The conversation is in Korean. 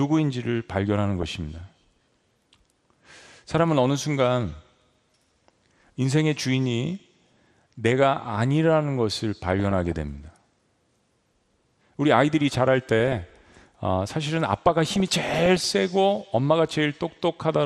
누구인지를 발견하는 것입니다. 사람은 어느 순간 인생의 주인이 내가 아니라는 것을 발견하게 됩니다. 우리 아이들이 자랄 때 어, 사실은 아빠가 힘이 제일 세고 엄마가 제일 똑똑하다라고